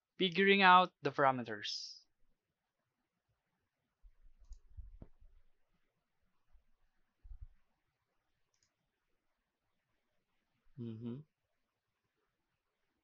figuring out the parameters. Mm-hmm.